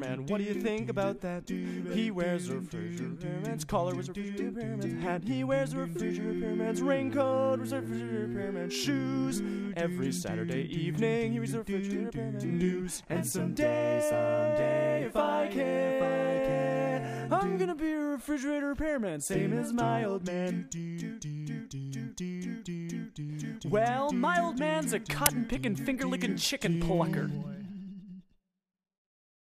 What do you think about that? He wears a refrigerator man's collar, was a refrigerator repairman's hat. He wears a refrigerator repairman's raincoat, was a refrigerator repairman's shoes. Every Saturday evening, he wears a refrigerator repairman's news. And someday, someday, if I can. I'm gonna be a refrigerator repairman, same as my old man. Well, my old man's a cotton picking, finger licking chicken plucker.